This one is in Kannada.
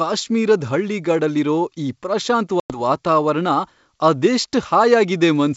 ಕಾಶ್ಮೀರದ್ ಹಳ್ಳಿಗಾಡಲ್ಲಿರೋ ಈ ಪ್ರಶಾಂತ್ವಾದ್ ವಾತಾವರ್ಣ ಅದೆಷ್ಟ್ ಹಾಯಾಗಿದೆ